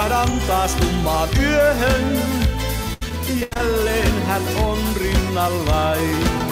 nukahdan taas tummaa työhön, jälleen hän on rinnallain